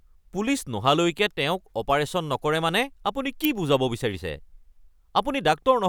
Police নহালৈকে তেওঁক operation নকৰে মানে আপুনি কি বুজাব বিচাৰিছে? আপুনি ডাক্তৰ